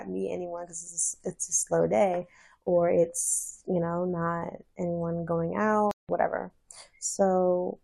meet anyone because it's it's a slow day, or it's you know not anyone going out whatever. So